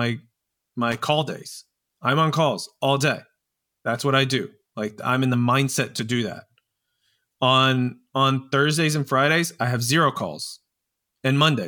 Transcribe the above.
my my call days. I'm on calls all day. That's what I do. Like I'm in the mindset to do that. On on Thursdays and Fridays, I have zero calls. And Mondays,